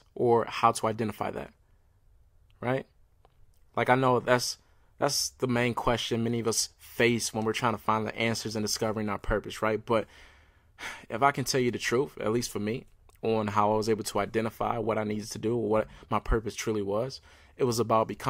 or how to identify that? Right? Like, I know that's that's the main question many of us face when we're trying to find the answers and discovering our purpose, right? But if I can tell you the truth, at least for me, on how I was able to identify what I needed to do or what my purpose truly was, it was about becoming